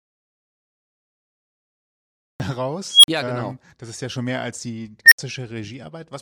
daraus. Ja, genau. Ähm, das ist ja schon mehr als die klassische Regiearbeit. Was